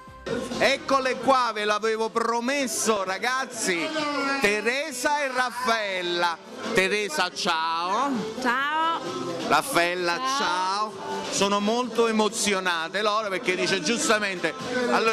qua ve l'avevo promesso ragazzi, Teresa e Raffaella. Teresa ciao. Ciao. Raffaella ciao. ciao sono molto emozionate loro perché dice giustamente, allora